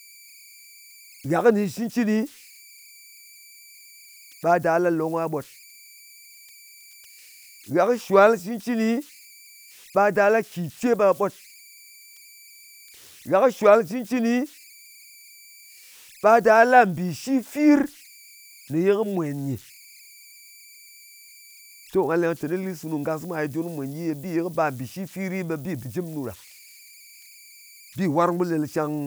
gha kɨnɨ shɨ cɨncɨni ɓa ɗa la nlong mwa a ɓot. Gha kɨ shuwal cɨncɨni, ɓa da la kyi cep gha ɓot. Gha kɨ shuwal cɨncɨni, ɓa da la mbì shi fir ne ye kɨ mwèn nyɨ. To nag leng teni lis funu ngas mwa ye mu mwen gyi, ɓe bi kɨ bar mbì shi fir, ɓe bi bɨjim ɗo ɗa. Bi warng ɓul ɗel nshang